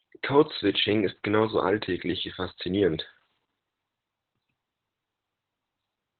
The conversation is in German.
Code Switching ist genauso alltäglich wie faszinierend.